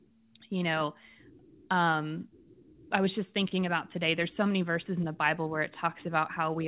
You know, um, I was just thinking about today. There's so many verses in the Bible where it talks about how we